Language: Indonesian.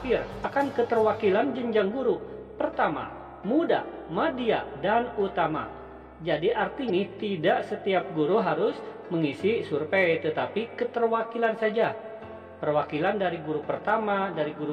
merupakan keterwakilan jenjang guru pertama, muda, madya, dan utama jadi artinya sini tidak setiap guru harus mengisi survei, tetapi keterwakilan saja. Perwakilan dari guru pertama, dari guru